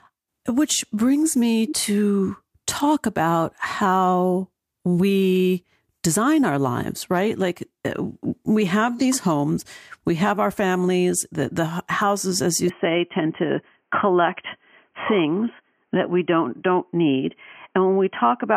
which brings me to talk about how we design our lives, right? Like uh, we have these homes, we have our families, the, the houses, as you say, tend to collect things that we don't, don't need. And when we talk